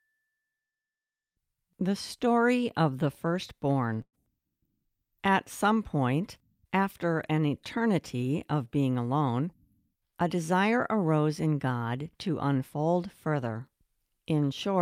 The Story of the Firstborn At some point, after an eternity of being alone, a desire arose in God to unfold further. In short,